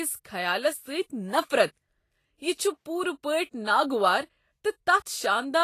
کس خیالس سۭتۍ نفرت۔ یہ چھ پُورٕ پٲٹھۍ ناگوار تہٕ تتھ شاندار